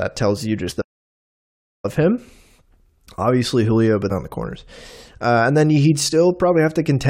that tells you just those above him. Obviously Julio, but not in the corners. Uh, and then he'd still probably have to contend